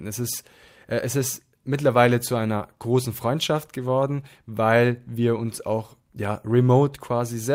Es ist, äh, es ist mittlerweile zu einer großen Freundschaft geworden, weil wir uns auch ja, remote quasi sehr